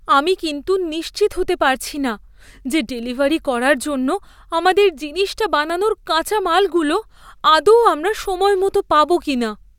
আমি কিন্তু নিশ্চিত হতে পারছি না যে ডেলিভারি করার জন্য আমাদের জিনিসটা বানানোর কাঁচা মালগুলো আদৌ আমরা সময়মতো পাবো কিনা।